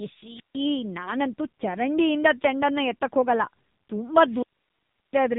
ಇಶ್ಶೀ.. ನಾನಂತೂ ಚರಂಡಿಯಿಂದ ಚೆಂಡನ್ನ ಎತ್ತಕ್ಹೋಗಲ್ಲ. ತುಂಬಾ